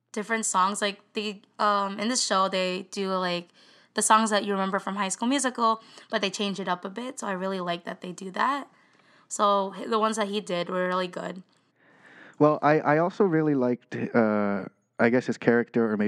different songs like they um in the show they do like the songs that you remember from High School Musical, but they change it up a bit. So I really like that they do that. So the ones that he did were really good. Well, I, I also really liked, uh, I guess, his character or maybe